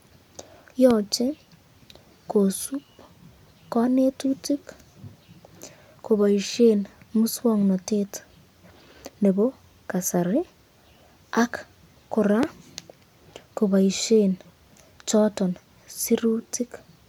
yoche kosup konetutik koboishe muswongnotet nebo kasari ak kora koboishe choto sirutik